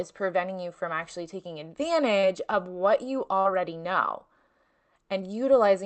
is preventing you from actually taking advantage of what you already know and utilizing